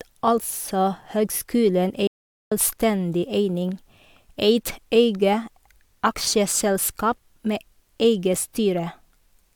altså høgskulen ei sjølvstendig eining, eit eige aksjeselskap med eige styre.